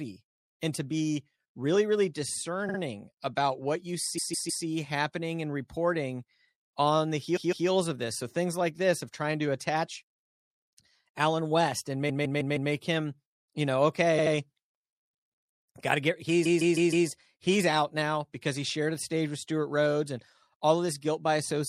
and to be really, really discerning about what you see happening and reporting on the heels of this. So things like this of trying to attach Allen West and make him, you know, okay, got to get he's he's out now because he shared a stage with Stewart Rhodes and all of this guilt by